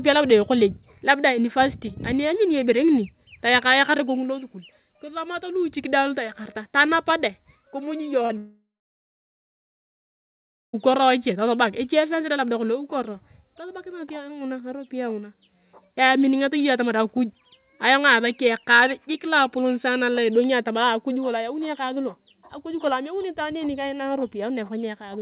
labda na ekoloj labda na university ani ianyun iyong ibore ngini losuku kisomata tuchik dae lu toyakareta tanapa dae, kimuj iyong eukoro wache tosubak, eche efanci deng labda kolong eukoro tosubakis ngaropiyae nguna. Iyaminingat iyong atamar akuj asakia ayong ekaas jik loapolon saana loa edongai abala akuj kolong ayauni ekaas lo, akuj kolong ameuni itaani en kaiuk ayong ngaropiyae na epanyiang ekaas